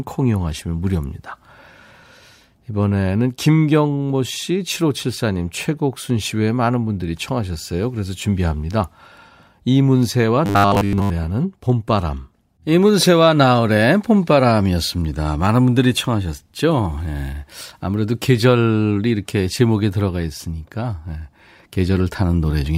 콩 이용하시면 무료입니다. 이번에는 김경모 씨, 7574님, 최곡순 씨 외에 많은 분들이 청하셨어요. 그래서 준비합니다. 이문세와 나얼이 노래하는 봄바람. 이문세와 나얼의 봄바람이었습니다. 많은 분들이 청하셨죠. 예. 아무래도 계절이 이렇게 제목에 들어가 있으니까 예. 계절을 타는 노래 중에